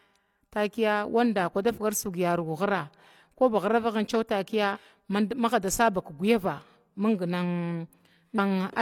takiya wanda kwada fgars fg yaru kghra koba ghrava cewa takiya maghada sabk gwyava mng ntsahwaha